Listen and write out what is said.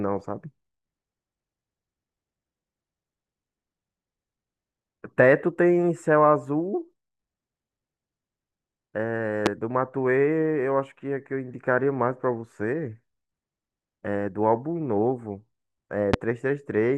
não, sabe? Teto tem Céu Azul, é, do Matuê, eu acho que é que eu indicaria mais pra você, é do álbum novo, é 333,